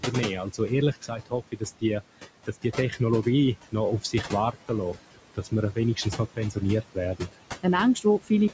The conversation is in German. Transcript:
oder nicht. Also ehrlich gesagt hoffe ich, dass die, dass die Technologie noch auf sich warten lässt, dass wir wenigstens noch pensioniert werden. Eine Angst, die viele